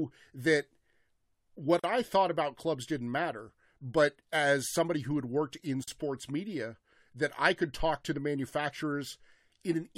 that what I thought about clubs didn't matter but as somebody who had worked in sports media, that I could talk to the manufacturers in an